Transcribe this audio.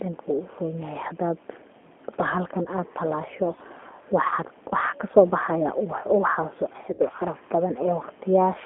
adanka u uron yahay, hadad bahalkan ad talasho waxaa kaso baxaya ubax, ubaxaas oo ad u caraf badan ee waqtiyasha